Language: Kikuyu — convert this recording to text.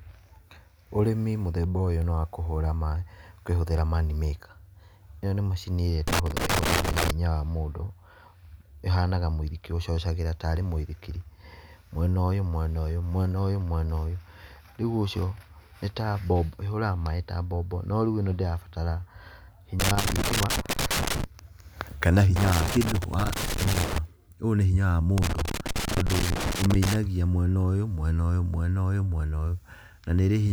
Ũrĩmi mũthemba ũyũ nĩ wa kũhũra maĩ ũkĩhũthĩra manmaker. ĩno nĩ macini ĩrĩa ĩhũthagĩra hinya wa mũndũ, ĩhanaga mũithikiri, ũcocagĩra tarĩ mũithikiri, mwena ũyũ mwena ũyũ mwena ũyũ mwena ũyũ, rĩũ ũcio, ĩhũraga maĩ ta mbombo no rĩu ĩno ndĩrabatara hinya wa thitima kana hinya wa kĩndũ wa mortar, ũyũ nĩ hinya wa mũndũ tondũ ũmĩinagia mwena ũyũ mwena ũyũ mwena ũyũ. Na nĩ